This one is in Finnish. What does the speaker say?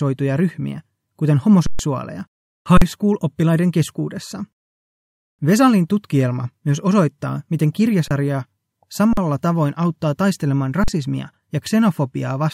ryhmiä, kuten homoseksuaaleja, high school-oppilaiden keskuudessa. Vesalin tutkielma myös osoittaa, miten kirjasarja samalla tavoin auttaa taistelemaan rasismia ja xenofobiaa